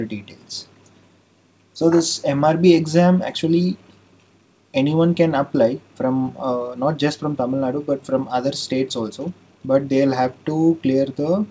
details so this MRB exam actually anyone can apply from uh, not just from Tamil Nadu but from other states also but they'll have to clear the